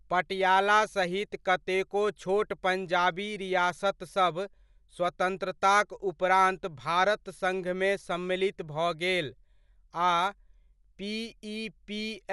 पटियाला सहित कतेको छोट पंजाबी रियासतसभ स्वतंत्रताक उपरान्त भारत संङ्घमे सम्मिलित भऽ गेल आ पी.इ.पी.एस.यू.मे